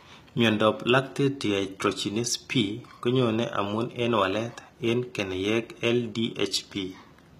Myondap lactate dehydrogenase B konyoone amun en walet en keneyeek LDHB.